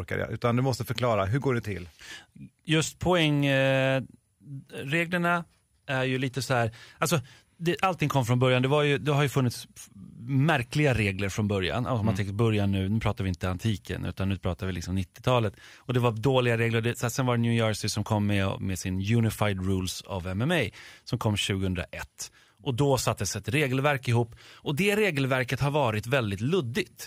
korkad, utan du måste förklara. Hur går det till? Just poängreglerna eh, är ju lite så här, alltså det, allting kom från början. Det, var ju, det har ju funnits märkliga regler från början. Alltså, mm. tänker början nu, nu pratar vi inte antiken utan nu pratar vi liksom 90-talet. Och det var dåliga regler. Det, sen var det New Jersey som kom med, med sin Unified Rules of MMA som kom 2001. Och då sattes ett regelverk ihop och det regelverket har varit väldigt luddigt.